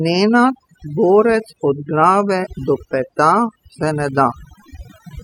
Nenad, borec od glave do peta, se ne da.